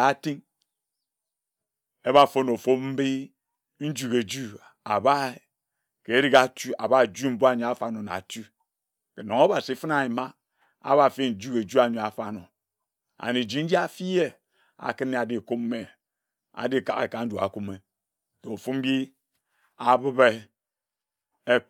atin, eba fon ofu mbi nju eju abae kerig atu abaju mbui anyi afarnor natu ken obasi fene ayima abafi nju eju anyi afornor and eji njia afi ye akune aji